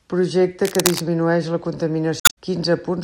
Projecte que disminueix la contaminació quinze punts